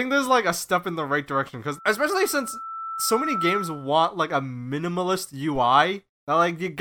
think there's like a step in the right direction because, especially since so many games want like a minimalist UI, that like you